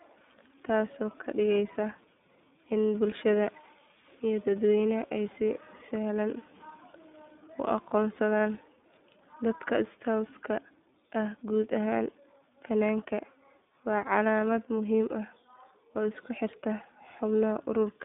taasoo ka dhigaysa in bulshada iyo dadweynaha ay si sahlan u aqoonsadaan dadka scouts-ka ah guud ahaan funaanka waa calaamad muhiim ah oo isku xirta xubnaha ururka